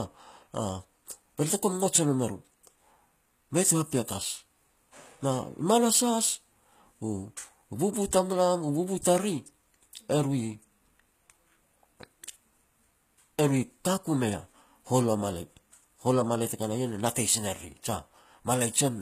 aah, be lo te kom ngot e nom eru. Mei tu hapiakas. Na i mas has u bubu i tamulam u bubu i tariri, e ru i ka ku mei a hualu a malei. Hualu a malei te ka na ien e natei sin e riri, jiah. Malei jen